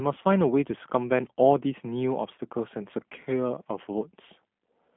must find a way to circumvent all these new obstacles and secure our votes